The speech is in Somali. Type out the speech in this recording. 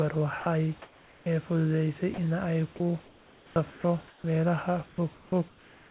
waxay fududeysaa in aan ku safro meelaha fogfog